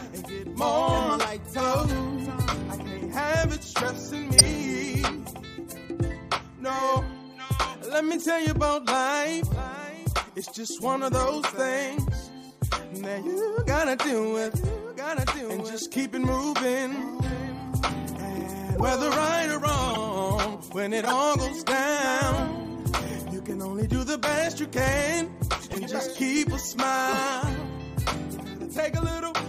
and get more. In my lifetime, I can't have it stressing me. No, let me tell you about life. It's just one of those things that you gotta do with, and just keep it moving. Whether right or wrong, when it all goes down, you can only do the best you can and just keep a smile. Take a little,